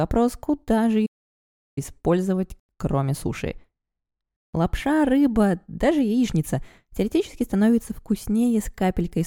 вопрос, куда же использовать, кроме суши. Лапша, рыба, даже яичница теоретически становится вкуснее с капелькой